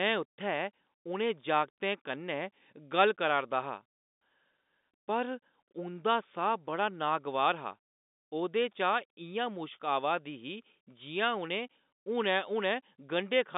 मैं उत्थैं उ'नें जागतें कन्नै गल्ल करा दा हा पर उंʼदा साह् बड़ा नागवार हा। ओह्‌दे चा इʼयां मुश्क आवा दी ही जिʼयां उʼनें हुनै-हुनै गंढे